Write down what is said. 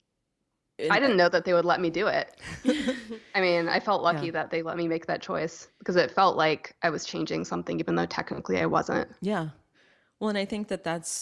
I didn't know that they would let me do it. I mean, I felt lucky yeah. that they let me make that choice because it felt like I was changing something, even though technically I wasn't. Yeah. Well, and I think that that's